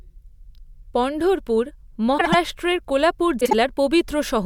পণ্ঢরপুর মহারাষ্ট্রের কোলাপুর জেলার পবিত্র শহর।